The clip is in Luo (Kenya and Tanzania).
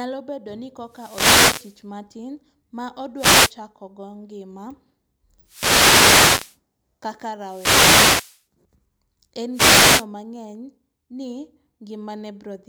Nyalo bedo ni koka oyudo tich matin ma odwaro chako go ngima kaka rawera. En gi geno mang'eny ni ngima ne bro